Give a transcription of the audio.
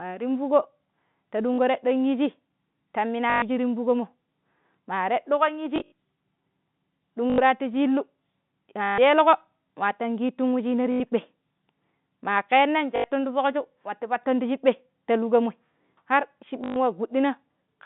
ma rimboko ta ɗunko tadon eti ta minaju shirimbogo mo, ma tedon eji dungu tatu chillu, ma chelliko, nwatan kirun we shina ti shimɓai ma keena, nshattu ti fooju nwattu ti shimɓai ta logomai, har shimɓai nwa gwuduna,